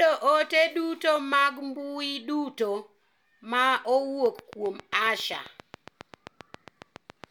ote duto mag mmbui duto ma owuok kuom Asha.